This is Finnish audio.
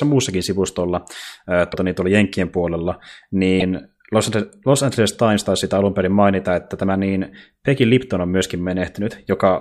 muussakin sivustolla äh, tuota, niin tuolla Jenkkien puolella, niin Los Angeles, Los Angeles Times taisi sitä alun perin mainita, että tämä niin Peggy Lipton on myöskin menehtynyt, joka